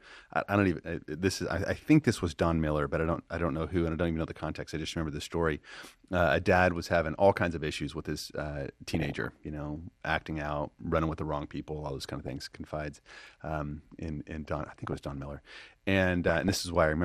I, I don't even uh, this is I, I, think this was Don Miller, but I don't I don't know who, and I don't even know the context. I just remember the story. Uh, a dad was having all kinds of issues with his teenager, you know, acting out, running with the wrong wrong people, all those kind of things. Confides um, in in Don. I think it was Don Miller, and uh, and this is why I remember